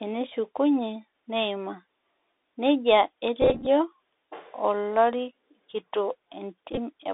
enshukunye neima nejia etejo olorikito entim e